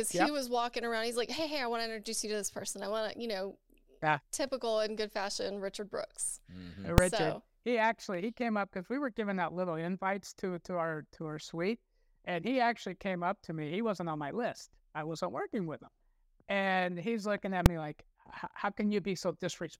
um, yep. he was walking around. He's like, "Hey, hey, I want to introduce you to this person. I want to, you know, yeah. typical in good fashion, Richard Brooks." Mm-hmm. Uh, so, Richard, he actually he came up because we were giving out little invites to to our to our suite, and he actually came up to me. He wasn't on my list. I wasn't working with him, and he's looking at me like. How can you be so disrespectful?